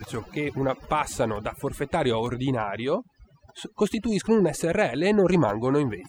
che una, passano da forfettario a ordinario costituiscono un SRL e non rimangono